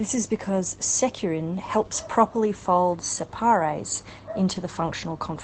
This is because securin helps properly fold separase into the functional